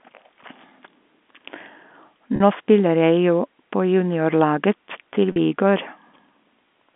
- Nå spiller jeg jo på juniorlaget til Vigør.